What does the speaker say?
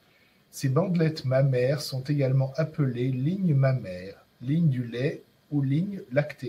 Ces bandelettes mammaires sont également appelées lignes mammaires, lignes du lait ou lignes lactées.